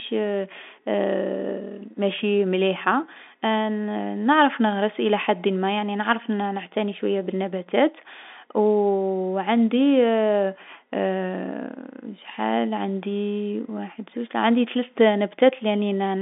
ماشي مليحة. ٍ نـ نعرف نغرس لحد ما، يعني نعرف نـ نعتني شوية بالنباتات و عندي شحال عندي. وحد زوج، عندي تلث نبتات لي اني نـ